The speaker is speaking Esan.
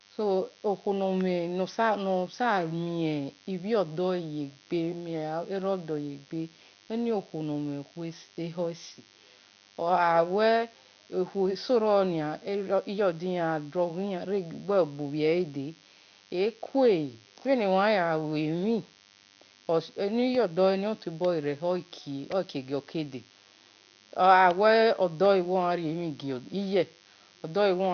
Soo okhuo no sabo mien ibhiodo-leye-gbe otionlie ye gbe onii-khuone mhe ekhesi oghawe ikhue soro-nia iyo deyan gha gbo-bhie he de ekue bhe nekhian y lue mhin iyodiyan khian to bohe re-emhin we ohe bho-riowa eno-dohe we